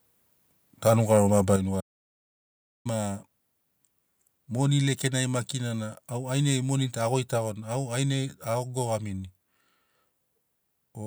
tanu garori mabarari negariai ema moni lekenai maki nana au ainai moni ta a goitagoni au ainai a ogogamini o